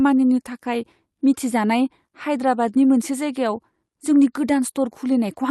खामानिनि थाखाय मिथिजानाय हाइद्राबादनि मोनसे जायगायाव जोंनि गोदान स्ट'र खुलिनायखौ